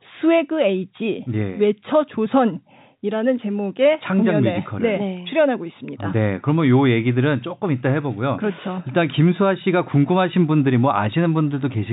스웨그 에이지 네. 외쳐 조선 이라는 제목의 창작 뮤지컬을 네, 네, 출연하고 있습니다. 네, 그러면 요 얘기들은 조금 이따 해보고요. 그렇죠. 일단 김수아 씨가 궁금하신 분들이 뭐 아시는 분들도